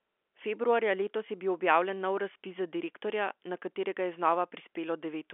Februarja letos je bil objavljen nov razpis za direktorja, na katerega je znova prispelo devet